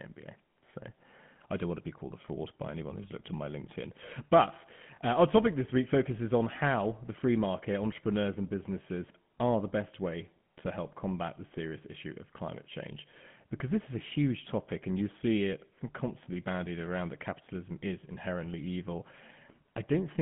MBA. So. I don't want to be called a fraud by anyone who's looked at my LinkedIn. But uh, our topic this week focuses on how the free market, entrepreneurs, and businesses are the best way to help combat the serious issue of climate change. Because this is a huge topic, and you see it constantly bandied around that capitalism is inherently evil. I don't think